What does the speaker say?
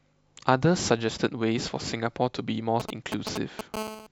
others suggested ways for Singapore to be more inclusive